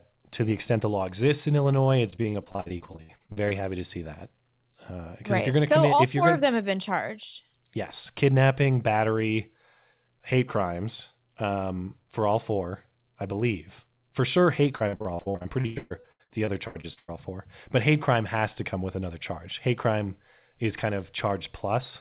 to the extent the law exists in Illinois, it's being applied equally. Very happy to see that. Uh, right. If you're gonna so commit, all if 4 gonna, of them have been charged. Yes, kidnapping, battery, hate crimes um, for all four, I believe. For sure, hate crime for all four. I'm pretty sure the other charges for all four, but hate crime has to come with another charge. Hate crime is kind of charge plus.